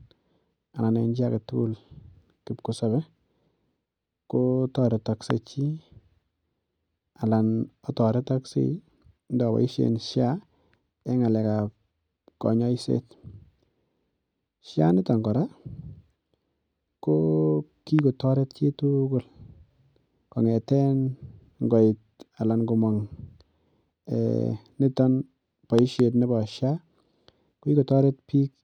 anan en chi agetugul kibkosobe ko toretoksek chi alan atoretoksei inoboisien SHA en ng'alek ab konyoiset, SHA initon koranko kikotoret chi tugul kong'eten ng'oit alan komong niton boisiet nebo SHA ko kikotoret biik